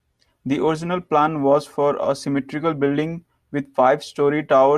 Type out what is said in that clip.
The original plan was for a symmetrical building, with five-storey towers